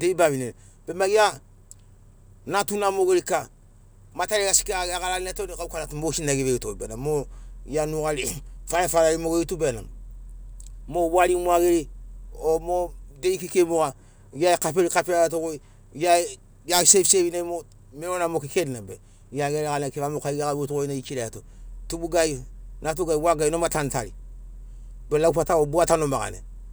dei bviniani be mai gia natuna mogei kika matariai asi kika gegarani etoni gaukara tu mogesina geveirito goi be na mo gia nugari farefareri mogeri tu bena mo wari mogeri o mo dei kekei moga gia kaferi kaferi iatogaoi gia sevisevinai mo merona o kekenina be gia geregan kekei vamokai gegauveito goi nai ikiraiato goi tubugai natugai waigai noma tanutari be laufata o buata noma gani